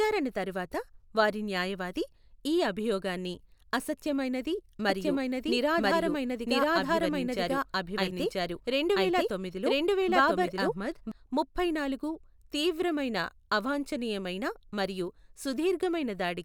విచారణ తర్వాత వారి న్యాయవాది ఈ అభియోగాన్ని అసత్యమైనది మరియు నిరాధారమైనదిగా అభివర్ణించారు, అయితే రెండువేల తొమ్మిదిలో బాబర్ అహ్మద్, ముప్పై నాలుగు, తీవ్రమైన, అవాంఛనీయమైన మరియు సుదీర్ఘమైన దాడికి